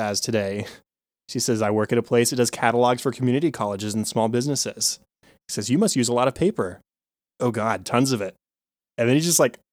as today? She says, I work at a place that does catalogs for community colleges and small businesses. He says, You must use a lot of paper. Oh, God, tons of it. And then he just like